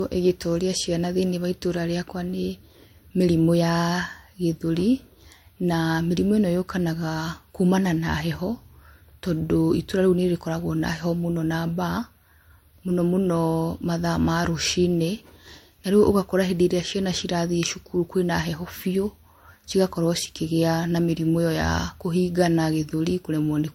ĩgĩtoria ciana thĩiniĩ wa itũra rĩakwa nĩ mĩrimũ ya gĩthũri, na mĩrimũ ĩ no yũkanaga na kumana na heho, tondũ itũra rĩu nĩrĩkoragwo na heho mũno na mbaa, mũnomũno mathaa ma rũcinĩ, na rĩu ũgakora hĩndĩ ĩrĩa ciana cirathiĩ cukuru kwĩ na heho biũ, cigakorwo cikĩgĩa na mĩrimũ ĩ yo ya kũhingana gĩthũri, kũremwo nĩ